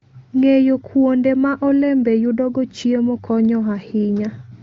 Ng'eyo kuonde ma olembe yudogo chiemo konyo ahinya.